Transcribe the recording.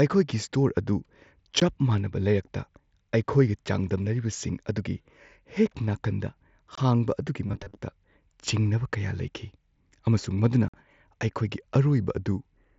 ꯑꯩꯈꯣꯢꯒꯤ ꯁ꯭ꯇꯣꯔ ꯑꯗꯨ ꯆꯞ ꯃꯥꯟꯅꯕ ꯂꯩꯔꯛꯇ ꯑꯩꯈꯣꯏꯒ ꯆꯥꯡꯗꯝꯅꯔꯤꯕꯁꯤꯡ ꯑꯗꯨꯒꯤ ꯍꯦꯛ ꯅꯥꯀꯟꯗ ꯍꯥꯡꯕ ꯑꯗꯨꯒꯤ ꯃꯇꯥꯡꯗ ꯆꯤꯡꯅꯕ ꯀꯌꯥ ꯂꯩꯈꯤ ꯑꯃꯁꯨꯡ ꯃꯗꯨꯅ ꯑꯩꯈꯣꯢꯒꯤ ꯑꯔꯣꯢꯕ ꯑꯗꯨ